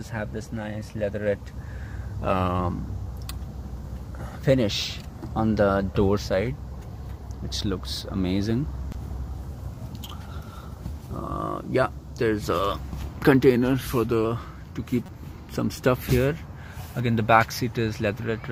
have this nice leatherette um, finish on the door side which looks amazing uh, yeah there's a container for the to keep some stuff here again the back seat is leatherette